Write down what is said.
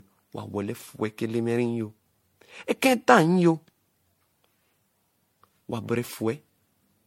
owa wala efue ɛka Eleme ri yo. Eka eta nyo, waboru efue.